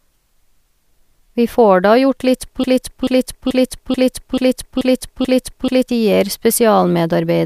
- Vi får da gjort litt sier spesialmedarbeider